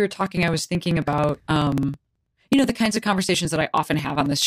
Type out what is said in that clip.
were talking, I was thinking about um, you know, the kinds of conversations that I often have on this